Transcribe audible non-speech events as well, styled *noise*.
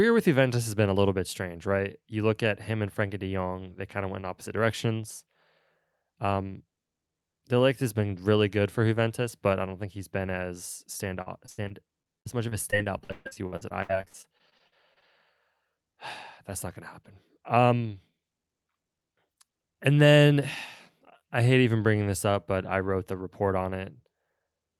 with Juventus has been a little bit strange, right? You look at him and Frenkie De Jong; they kind of went in opposite directions. Um, De Ligt has been really good for Juventus, but I don't think he's been as stand stand as much of a standout player as he was at Ajax. *sighs* That's not going to happen. Um, and then *sighs* I hate even bringing this up, but I wrote the report on it.